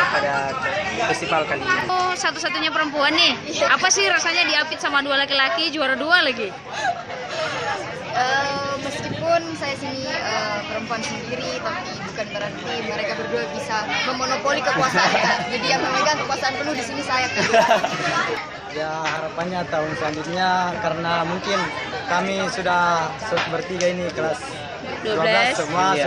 pada festival kali ini. Oh, satu-satunya perempuan nih. Apa sih rasanya diapit sama dua laki-laki juara dua lagi? Uh, meskipun saya sini uh, eh, perempuan sendiri, tapi bukan berarti mereka berdua bisa memonopoli kekuasaan. ya. Jadi yang memegang kekuasaan penuh di sini saya. ya harapannya tahun selanjutnya karena mungkin kami sudah bertiga ini kelas 12 semua iya.